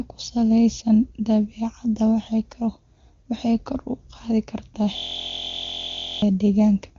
ku salaysan dabeecadda waxay kor u qaadi kartaa ee deegaanka.